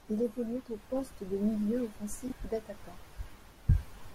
Il évoluait au poste de milieu offensif ou d'attaquant.